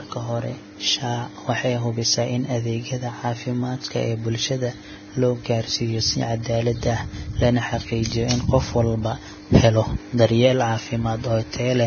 Marka hore, SHA waxay hubisaa in adeegyada caafimaad ee bulshada loo gaarsiiyo si cadaalad ah, lana xaqiijiyo in qof walba helo daryeel caafimaad oo tayo leh,